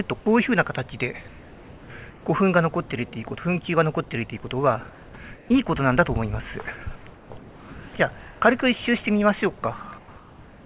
とこういうふうな形で古墳が残ってるっていうこと墳丘が残ってるっていうことはいいことなんだと思いますじゃあ軽く一周してみましょうか